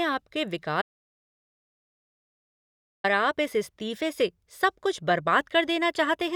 आपके विकास पर आप इस इस्तीफे से सब कुछ बर्बाद कर देना चाहते